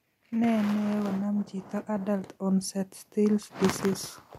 Ne neyoi konam chito adult onset still's disease?